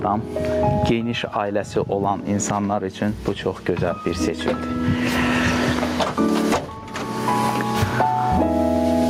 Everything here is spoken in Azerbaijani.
oluram. Geniş ailəsi olan insanlar üçün bu çox gözəl bir seçimdir.